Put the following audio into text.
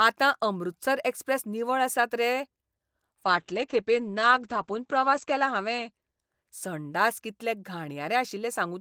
आतां अमृतसर एक्सप्रेस निवळ आसात रे? फाटलें खेपें नाक धांपून प्रवास केलां हांवें, संडास कितले घाणयारे आशिल्लें सांगू